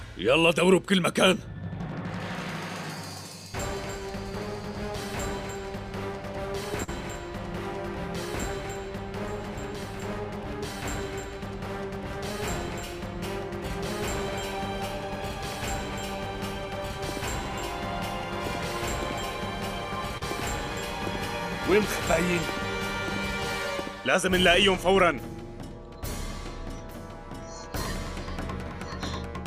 يلا دوروا بكل مكان وين مخبايين؟ لازم نلاقيهم فوراً